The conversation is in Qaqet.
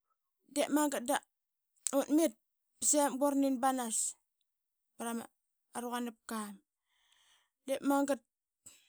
nin banas prama ruqunapkam, de magat